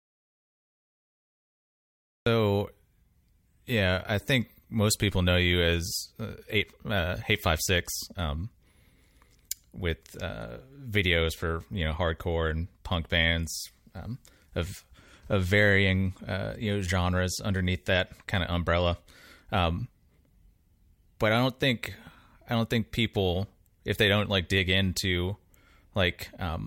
so yeah, I think most people know you as uh, eight uh, eight five six, eight five six. with uh, videos for you know hardcore and punk bands um, of of varying uh, you know genres underneath that kind of umbrella. Um, but I don't think I don't think people if they don't like dig into like um